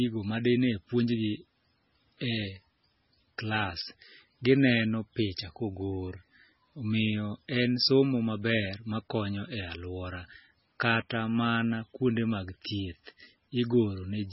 gigo madine puonjgi e klas gineno picha kogor. Omiyo en somo maber makonyo e aluora kata mana kuonde mag thieth igoro ne